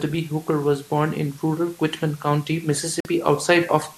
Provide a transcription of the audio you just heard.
Zebedee Hooker was born in rural Quitman County, Mississippi, outside of